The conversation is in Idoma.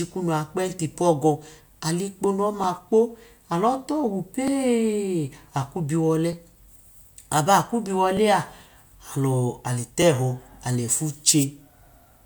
kunu kpem lipa ọgọ, alikponu ọma kpo alọ towu pee, akmu biwọlẹ, aba kwu bi wọlẹ a, ale tehọ alẹfu che,